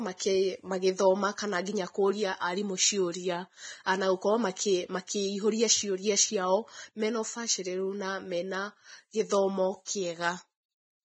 magĩthoma kana nginya kũria arimũ ciũria na gũkorwo makĩihũria ciũria ciao mena ũbacĩrĩru na mena gĩthomo kĩega.